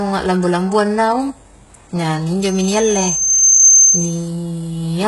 a'lambu-lambuang naung, na injomi ni alle, ni